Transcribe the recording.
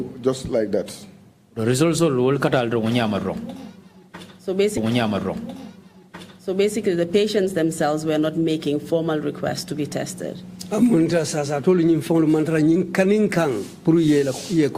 just like that the results will cut all the rong So basically, the patients themselves were not making formal requests to be tested. No, it's